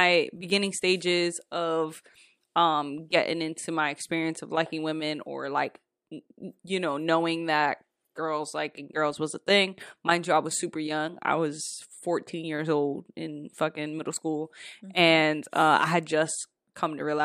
my beginning stages of um getting into my experience of liking women or like you know knowing that girls liking girls was a thing mind you i was super young i was 14 years old in fucking middle school mm-hmm. and uh, i had just come to realize